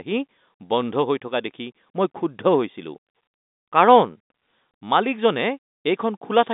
আহি বন্ধ হৈ থকা দেখি মই ক্ষুব্ধ হৈছিলো কাৰণ মালিকজনে এইখন খোলা